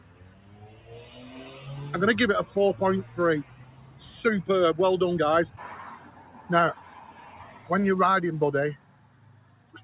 I'm gonna give it a 4.3. Superb, well done guys. Now, when you're riding buddy, it's